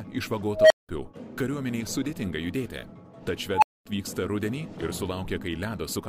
išvagota upių, kariuomeniai sudėtinga judėti. Tad švedai atvyksta rudenį ir sulaukia, kai ledo